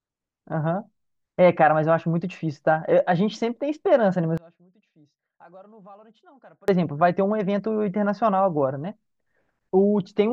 Aham. É, cara, mas eu acho muito difícil, tá? Eu- a gente sempre tem esperança, né? Mas eu acho muito difícil. Agora no Valorant, não, cara. Por exemplo, vai ter um evento internacional agora, né? O, tem um